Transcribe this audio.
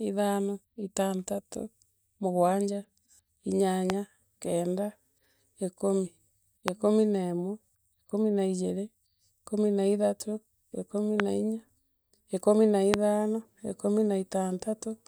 ithano, itantatu, mugwanja, inyanya, kenda, ikumi, ikumi na imwe, ikumi na ijiri kumi na ithatu, ikumi na inya, ikumi na ithano, ikumi na itantantu,